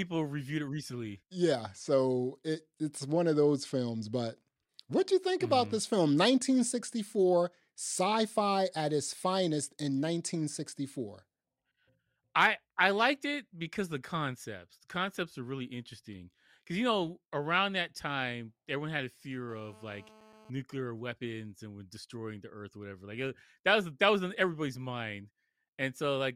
people reviewed it recently yeah so it, it's one of those films but what do you think mm-hmm. about this film, 1964, sci-fi at its finest in 1964? I I liked it because the concepts. The concepts are really interesting because you know around that time everyone had a fear of like nuclear weapons and were destroying the earth, or whatever. Like it, that was that was in everybody's mind, and so like